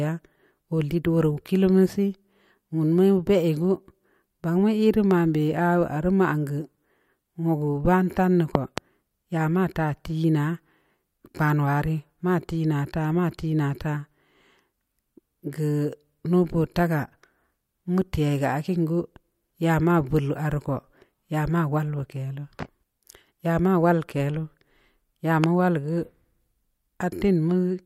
wul di duoro kii lue mu sii nununbə a ngue bamgue ii re mam bə a ru maan gue wu gue ban tan ko ya ma ta təa na kpa nu a ru ma təa na ta-ma təa na ta gue nu puu tagaa nga təaa ga akin gue ya ma gual aruko ya ma wal aruko ya ma wal lue kəa lue ya ma wul kəa lu ya mu wul ngue a təng ngue.